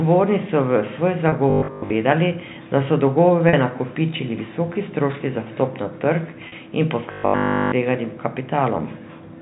Odgovorni so v svoj zagovor povedali, da so dolgove nakopičili visoki stroški za vstop na trg in poslovanje s tveganim kapitalom.